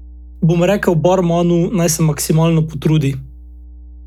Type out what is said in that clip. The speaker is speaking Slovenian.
Bom rekel barmanu, naj se maksimalno potrudi.